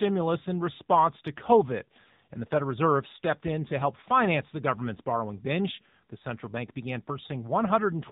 stimulus in response to COVID, and the Federal Reserve stepped in to help finance the government's borrowing binge. The central bank began purchasing $120